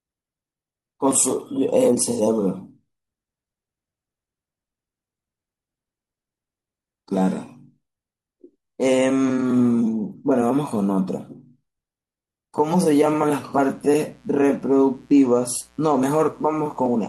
con su- el cerebro, claro. Em, bueno, vamos con otra. ¿Cómo se llaman las partes reproductivas? No, mejor vamos con una.